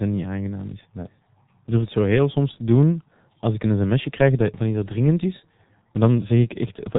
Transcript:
dat niet aangenaam is. Nee. Ik durf het zo heel soms te doen als ik een sms'je krijg dat, van iets dat dringend is. Maar dan zeg ik echt